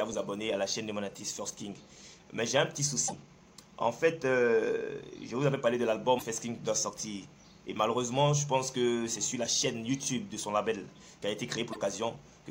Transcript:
à vous abonner à la chaîne de Monatis, First King. Mais j'ai un petit souci. En fait, euh, je vous avais parlé de l'album First King qui doit sortir. Et malheureusement, je pense que c'est sur la chaîne YouTube de son label qui a été créé pour l'occasion que